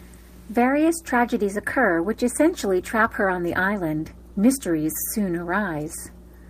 Various tragedies occur which essentially trap her on the island - mysteries soon arise.